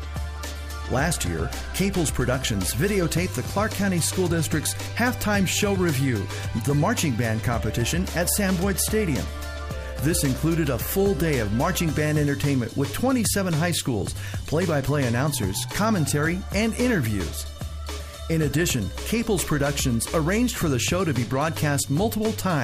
Last year, Caples Productions videotaped the Clark County School District's halftime show review, the marching band competition at Sam Boyd Stadium. This included a full day of marching band entertainment with 27 high schools, play by play announcers, commentary, and interviews. In addition, Caples Productions arranged for the show to be broadcast multiple times